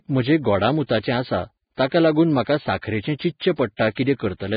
म्हजे गोडामुताचें आसा, ताका लागून म्हाका साखरेचें चिंतचे पडटा कितें करतलें